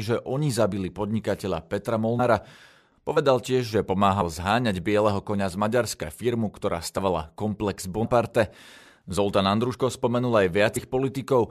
že oni zabili podnikateľa Petra Molnára. Povedal tiež, že pomáhal zháňať bieleho konia z Maďarska pre firmu, ktorá stavala komplex Bonaparte. Zoltán Andruško spomenul aj viacerých politikov,